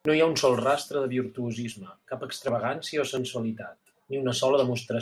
No hi ha un sol rastre de virtuosisme, cap extravagància o sensualitat, ni una sola demostració